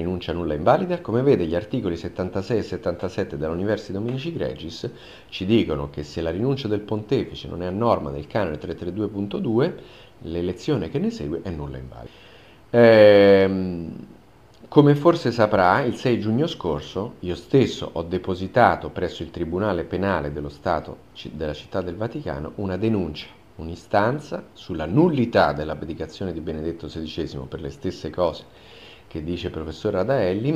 rinuncia nulla invalida? Come vede, gli articoli 76 e 77 dell'Universi Dominici Gregis ci dicono che se la rinuncia del pontefice non è a norma del canone 332.2, l'elezione che ne segue è nulla invalida. Ehm come forse saprà, il 6 giugno scorso io stesso ho depositato presso il Tribunale Penale dello Stato della Città del Vaticano una denuncia, un'istanza sulla nullità dell'abdicazione di Benedetto XVI per le stesse cose che dice il professor Radaelli,